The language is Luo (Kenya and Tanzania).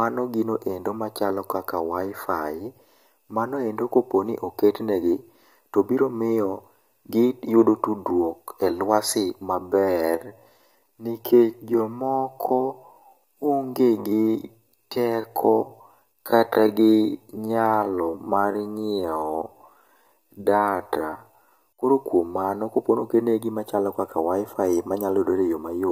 Mano ginendo machalo kaka wi-fi, manoendo koponi oketnegi to biro mio giyudo tudrwok e lwasi maber, nikech jomoko onge gi teko kata gi nyalo mar nyieo data. Koro kwom mano ka koro okelnegi gima chalo kaka wi-fi manyalo yudore mayot,